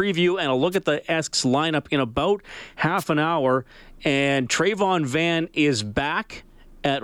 preview and a look at the Esks lineup in about half an hour. And Travon Van is back at